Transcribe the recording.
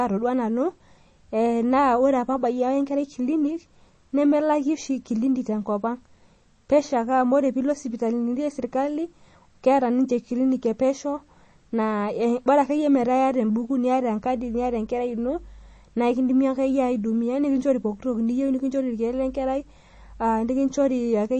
atodua nanu ore apa abayie aya enkerai kilinik nemelaki oshi kilinik tenkopang' , pesho ake amu ore pee ilo kilinik esirkali naa pesho ake ,bora ake meetaa iyata ebuku ,enkadi niayata enkerai ino naa ekidimi akee aihudumiya